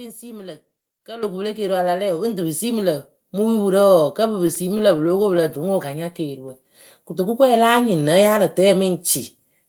pɨŋ si mɨ lǝ kǝ olokupɨ le keriwu alalɛ wɔɔ pɨŋ tɨ pɨ si mɨ lǝ mɨ yupurǝ wɔɔ kǝ bɨ pɨ tɨ pɨ simǝ lǝ pɨ lóo ko wɔɔ pɨ lɨ tɨ pɨŋ ko pɨ ka nya keriwu kɨto kʊkɔɛ láa nyɩŋ na yaalɨ tɛ mɨŋ ci